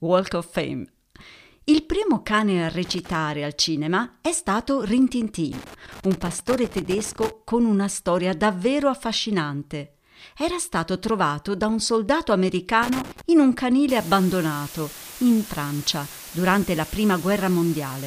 Walk of Fame. Il primo cane a recitare al cinema è stato Rintintin, un pastore tedesco con una storia davvero affascinante. Era stato trovato da un soldato americano in un canile abbandonato in Francia durante la Prima Guerra Mondiale.